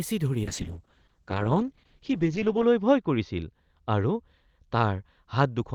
হেঁচি ধৰি আছিলোঁ কাৰণ সি বেজী ল'বলৈ ভয় কৰিছিল আৰু তাৰ হাত দুখন